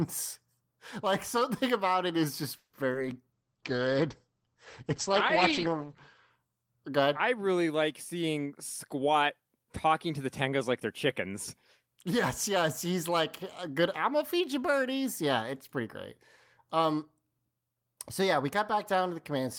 like something about it is just very good. It's like I, watching a. God. I really like seeing Squat talking to the Tengas like they're chickens. Yes, yes, he's like uh, good. I'm a feed you birdies. Yeah, it's pretty great. Um, so yeah, we got back down to the command